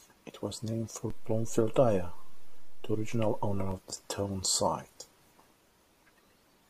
It was named for Bloomfield Dyer, the original owner of the town site.